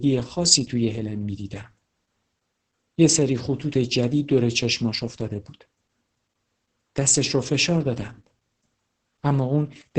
خاصی توی هلن میدیدم. یه سری خطوط جدید دور چشماش افتاده بود. دستش رو فشار دادم. اما اون